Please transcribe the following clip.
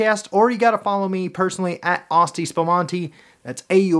or you got to follow me personally at Austin Spamanti. That's A U